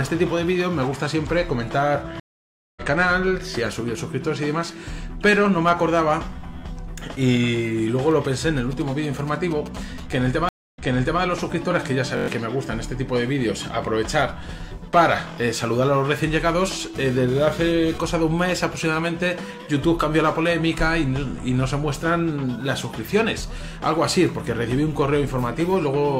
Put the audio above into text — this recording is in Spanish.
este tipo de vídeos me gusta siempre comentar canal, si ha subido suscriptores y demás, pero no me acordaba y luego lo pensé en el último vídeo informativo, que en el tema de los suscriptores, que ya sabéis que me gusta en este tipo de vídeos, aprovechar para eh, saludar a los recién llegados, eh, desde hace cosa de un mes aproximadamente, YouTube cambió la polémica y, no se muestran las suscripciones. Algo así, porque recibí un correo informativo, luego,